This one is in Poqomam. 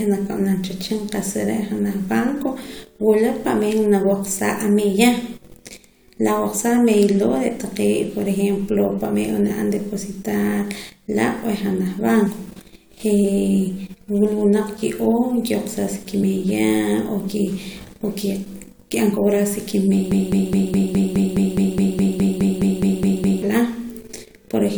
naak ba'anam cha wehchin qa'sa re' janaj banco wula pa'meer nawaqsaa ameeya nawaqsaa ameeya loo' re' taqee' por ejemplo pa'meer n'oo nab'an depositar laa' b'eh janaj banco ke wula winaq ki'oo nkioqsaa sa kimeeya n'oo kib'an cobrar sa kimeeya nak'ohla por